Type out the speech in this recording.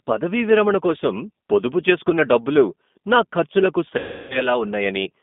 పదవీ విరమణ కోసం పొదుపు చేస్కున్న డబ్బులు నా ఖర్చులకు ఉన్నాయని